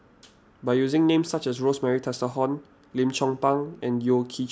by using names such as Rosemary Tessensohn Lim Chong Pang and Yeo Chee